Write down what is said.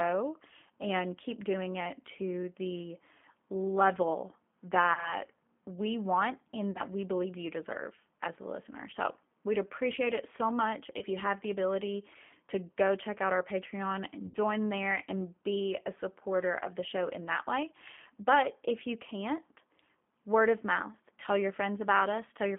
show and keep doing it to the level that we want and that we believe you deserve as the listener. So, we'd appreciate it so much if you have the ability to go check out our Patreon and join there and be a supporter of the show in that way. But if you can't, word of mouth. Tell your friends about us, tell your